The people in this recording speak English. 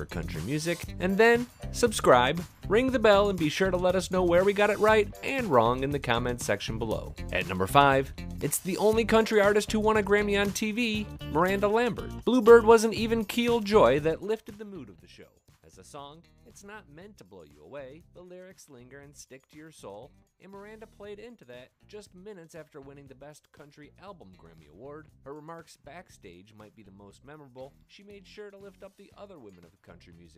country music, and then subscribe Ring the bell and be sure to let us know where we got it right and wrong in the comments section below. At number 5, it's the only country artist who won a Grammy on TV, Miranda Lambert. Bluebird was an even keel joy that lifted the mood of the show. As a song, it's not meant to blow you away, the lyrics linger and stick to your soul, and Miranda played into that just minutes after winning the Best Country Album Grammy Award. Her remarks backstage might be the most memorable. She made sure to lift up the other women of country music